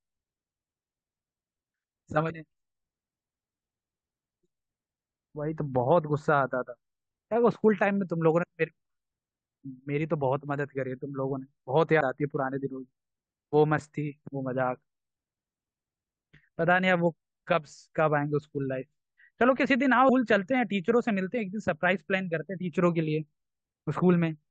समझती नहीं वही तो बहुत गुस्सा आता था यार वो स्कूल टाइम में तुम लोगों ने मेरी मेरी तो बहुत मदद करी है तुम लोगों ने बहुत याद आती है पुराने दिनों की वो मस्ती वो मजाक पता नहीं अब वो कब कब आएंगे स्कूल लाइफ चलो किसी दिन आओ स्कूल चलते हैं टीचरों से मिलते हैं एक दिन सरप्राइज प्लान करते हैं टीचरों के लिए स्कूल में